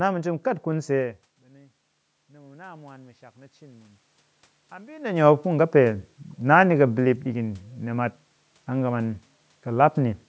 naa mu nji mu kat kun see ɓe ni, nimu naa a mwaan mu shak ni cin mun. A mbii ndeni mop ku nga pee naa ni ka bilip ɗikin nɨmat ɗang ka man kɨ lap ni.